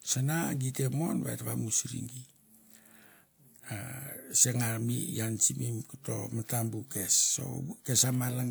sana gi te mon va et ta vamusuri gi. A senga mi ian simi koto matambu kes. So kesa malanga